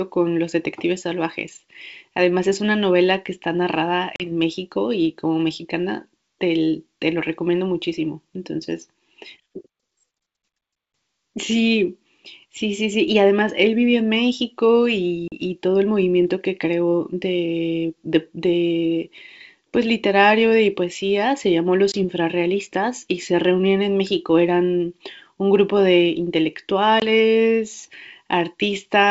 con Los Detectives Salvajes. Además es una novela que está narrada en México y como mexicana te, te lo recomiendo muchísimo. Entonces, sí, sí, sí, sí. Y además él vivió en México y, y todo el movimiento que creó de, de, de pues literario de poesía, se llamó Los Infrarrealistas y se reunían en México. Eran un grupo de intelectuales, artistas,